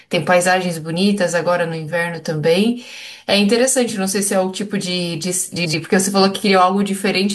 tem paisagens bonitas agora no inverno também. É interessante, não sei se é o tipo de, de, de- Porque você falou que queria algo diferente